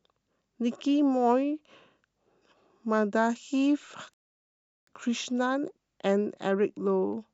Nicky Moey Madhavi Krishnan and Eric Low